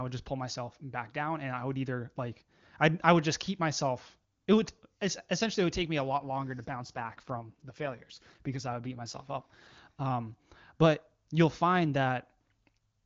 would just pull myself back down. And I would either like, I, I would just keep myself, it would essentially, it would take me a lot longer to bounce back from the failures because I would beat myself up. Um, but you'll find that,